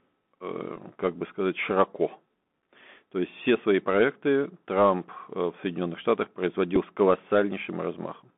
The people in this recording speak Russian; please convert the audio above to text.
э, как бы сказать, широко. То есть все свои проекты Трамп э, в Соединенных Штатах производил с колоссальнейшим размахом.